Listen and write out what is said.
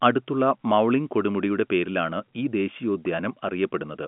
അടുത്തുള്ള മൗലിങ് കൊടുമുടിയുടെ പേരിലാണ് ഈ ദേശീയോദ്യാനം അറിയപ്പെടുന്നത്.